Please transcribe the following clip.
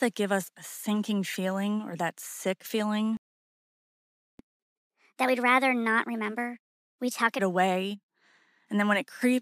that give us a sinking feeling or that sick feeling that we'd rather not remember, we tuck it away. And then when it creeps